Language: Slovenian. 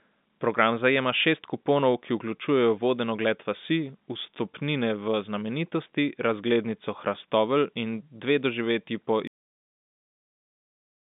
Program zajema šest kuponov, ki vključujejo voden ogled vasi, vstopnine v znamenitosti, razglednico Hrastovelj in dve doživetji po